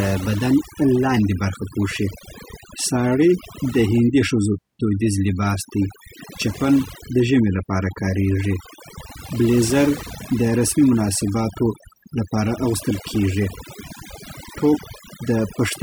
بدن لاندې برخه پوښي. ساری د هندي ښځو دودیز لباس دی. چپن د ژمي لپاره کارېږي. بلېزر د رسمي مناسبتونو لپاره اغوستل کېږي. ټوپ د پښتني